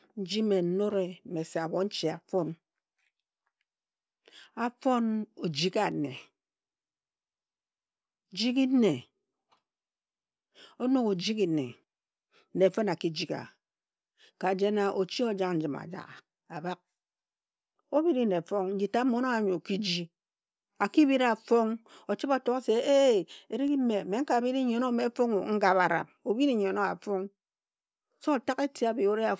Nji me nnore mese abhonche afon i. Afon ojigane. Jighi nne. Onog ojighi nne, nne fine aki jigha ka jen a, ochi ojag, njun ajag, abhag. Obhiri nne fong nji tat mmon owa nyo o ki ji aki bhiri wa fong. O chibhe otog se eh! Erig me, me nka bhiro nyen ome fongo, nga bharam. Obhiri nyen owa fong. So o tag eti abhi ori